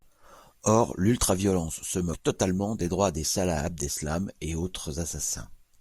Or l’ultra-violence se moque totalement des droits des Salah Abdeslam et autres assassins.